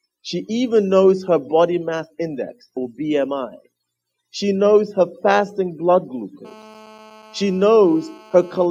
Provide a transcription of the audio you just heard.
She even knows her body mass index or BMI. She knows her fasting blood glucose. She knows her